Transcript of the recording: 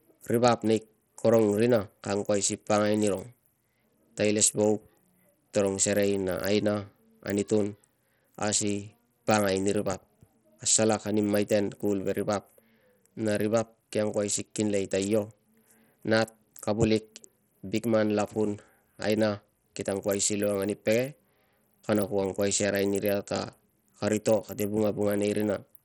ri vap nei karong rina ko angkuai si pakangai nirong ta ilesvauk tarong serei na- aina, anitun asi pakangai ani ri vap, asalak ani maiten kuvul veri vap na ri vap ki angkuai si kinlei ta io, nat, kavulik, bikman, lapun, aina kita angkuai si longong ani pege kana ku angkoai si arai niria ta kari to kate vungavunga nei rina,